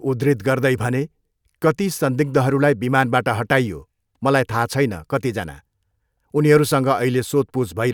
उद्धृत गर्दै भने, कति संदिग्धहरूलाई विमानबाट हटाइयो, मलाई थाहा छैन कतिजना। उनीहरूसँग अहिले सोधपुछ